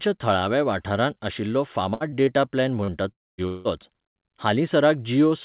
थळाव्या वाठारांत आशिल्लो फामाद डेटा प्लॅन म्हणटा जियोचोच. हालिंसराक जियो